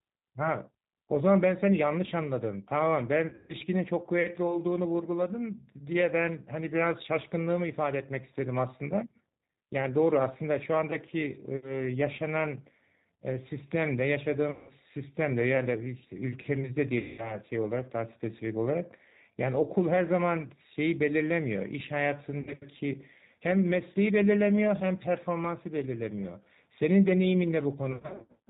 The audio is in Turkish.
Ha, o zaman ben seni yanlış anladım. Tamam, ben ilişkinin çok kuvvetli olduğunu vurguladın diye ben hani biraz şaşkınlığımı ifade etmek istedim aslında. Yani doğru aslında şu andaki e, yaşanan e, sistemde, yaşadığımız sistemde yani işte ülkemizde diyelim şey olarak, daha spesifik olarak yani okul her zaman şeyi belirlemiyor. İş hayatındaki hem mesleği belirlemiyor hem performansı belirlemiyor. Senin deneyimin ne bu konuda?